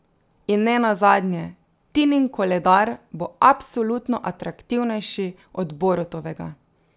In ne nazadnje, Tinin koledar bo absolutno atraktivnejši od Borutovega.